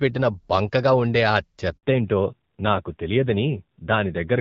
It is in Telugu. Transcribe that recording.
చేసిపెట్టిన బంకగా ఉండే ఆ చెత్త ఏంటో నాకు తెలియదని దాని దగ్గరకు